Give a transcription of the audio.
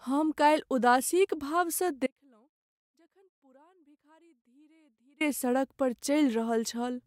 हम कालि उदासीक भावसँ धीरे सड़क पर चलि रहल छल।